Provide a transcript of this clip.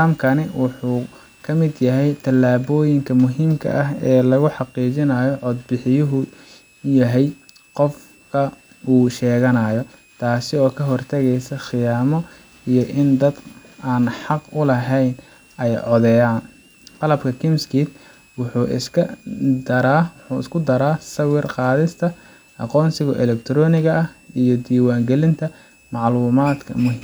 Nidaamkani wuxuu ka mid yahay tallaabooyinka muhiimka ah ee lagu xaqiijinayo in codbixiyuhu yahay qofka uu sheeganayo, taasoo ka hortagaysa khiyaamo iyo in dad aan xaq u lahayn ay codeeyaan. Qalabka KIMS Kit wuxuu isku daraa sawir qaadista, aqoonsiga elektaroonigga ah, iyo diiwaangelinta macluumaadka